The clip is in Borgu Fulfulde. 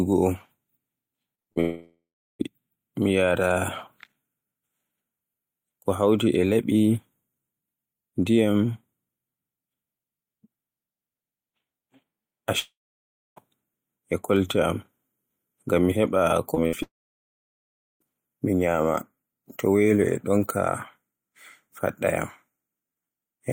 goo, mo mi yaara hawti e laɓi, ndiyam, jikkare am, e kolte am. Ngam mi heɓa ko mi mi nyama to weelo e ɗonka faɗɗa yam e